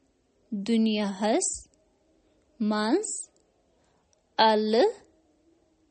دُنیاہس منٛز تقریباً